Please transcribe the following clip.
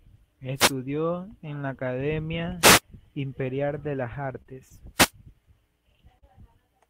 Estudió en la Academia Imperial de las Artes.